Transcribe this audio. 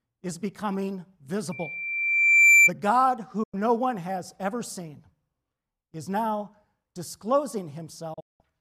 is becoming visible. The God whom no one has ever seen is now disclosing himself